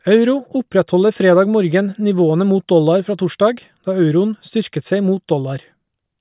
Euro opprettholder fredag morgen nivåene mot dollar fra torsdag, da euroen styrket seg mot dollar.